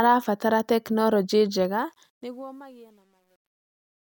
marabatara tekinolonjĩ njega nĩguo magĩe na magetha maingĩ.